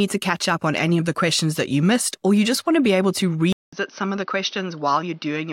need to catch up on any of the questions that you missed, or you just want to be able to revisit some of the questions while you're doing